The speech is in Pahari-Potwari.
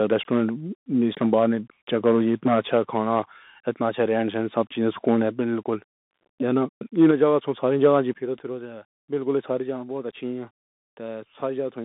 ریسٹورنٹ وچ اسلام آباد وچ اِتنا اچھا کھانا، اِتنا اچھا رینک سب چیزیں اسکول ہے بالکل۔ جتھے تُس انہاں جاہیں توں ساریاں جاہیں پھرو پھرو بالکل ساریاں جاہیں وڈیاں چنگیاں نیں تے ساریاں جاہیں